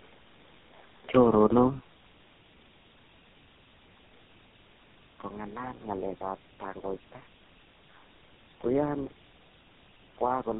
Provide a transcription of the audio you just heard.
choronok kongalal ngalekab tangoita ko yan kwan